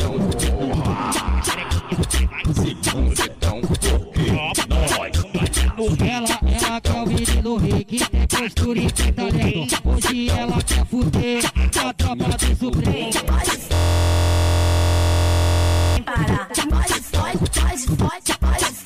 Ela, ela quer o menino rei que tem postura e tem talento Hoje ela quer fuder a tropa do Supremo Pode, sem parar Pode, pode, pode, pode, pode,